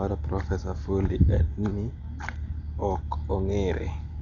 mar profesa Foley en ni ok ong`ere.